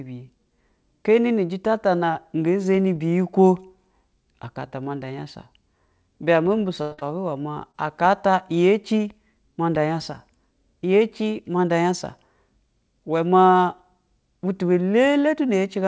biye, kani nujita ata na nga zhanibiyikwo, aka ata ma nda nyasa tan mo mbisa atwa vwɛ i wɛ ma aka ta yachi ma nda nyasa iyachi ma nda nyasa i wɛna butu bɛ lɛlɛ duyɛ chi